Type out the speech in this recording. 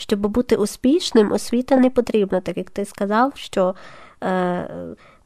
щоб бути успішним, освіта не потрібна, так як ти сказав, що е,